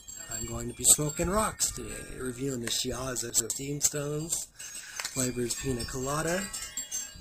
I'm going to be smoking rocks today, reviewing the Shiazo Steam Stones, flavors Pina Colada.